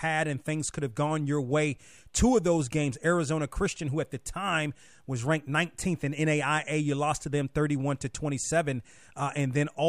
had and things could have gone your way. Two of those games, Arizona Christian, who at the time was ranked 19th in NAIA, you lost to them 31 to 27, uh, and then